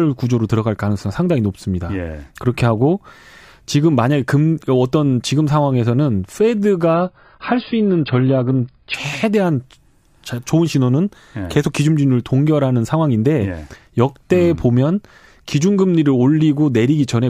구조로 들어갈 가능성 상당히 높습니다. 예. 그렇게 하고, 지금 만약에 금, 어떤 지금 상황에서는 페드가 할수 있는 전략은 최대한 좋은 신호는 예. 계속 기준금리를 동결하는 상황인데 예. 역대 음. 보면 기준금리를 올리고 내리기 전에